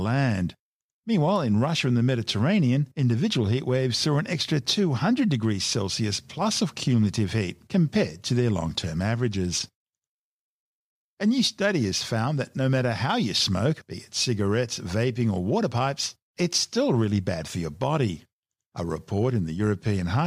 land. Meanwhile, in Russia and the Mediterranean, individual heatwaves saw an extra 200 degrees Celsius plus of cumulative heat compared to their long term averages. A new study has found that no matter how you smoke, be it cigarettes, vaping, or water pipes, it's still really bad for your body. A report in the European Heart